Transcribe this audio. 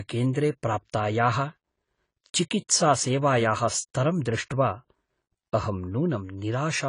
प्राप्तायाः चिकित्सासेवायाः स्तरं दृष्ट्वा अहं नूनं निराशाम्